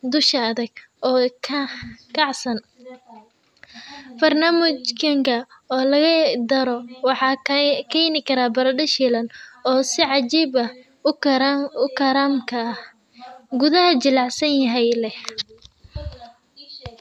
dusha adag oo kacsan. Farsamooyinkan oo la isku daro waxay keenayaan baradho shiilan oo si cajiib ah u karamka ah, gudaha jilicsan yahayna leh.